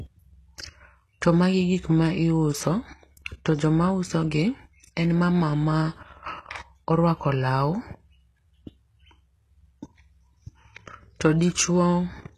to magi gin gikma iuso to ng'amausogi en mama ma orwako lau to dichu